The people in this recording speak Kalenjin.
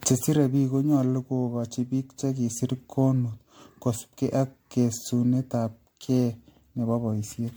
Chesire biik konyolu� kokochi biik chekisir koonuut kosubke ak kesunetaabkeit nebo boisyeet